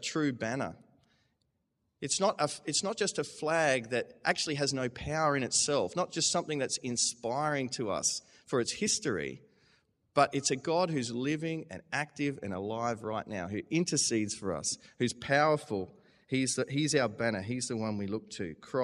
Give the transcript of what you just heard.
true banner? It's not, a, it's not just a flag that actually has no power in itself, not just something that's inspiring to us for its history, but it's a God who's living and active and alive right now, who intercedes for us, who's powerful. He's, the, he's our banner, He's the one we look to.